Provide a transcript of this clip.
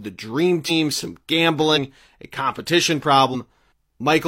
The dream team, some gambling, a competition problem. Michael